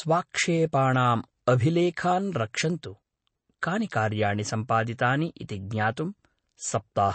स्वाक्षेपाणाम् अभिलेखान् रक्षन्तु, कानि कार्याणि सम्पादितानि इति ज्ञातुं,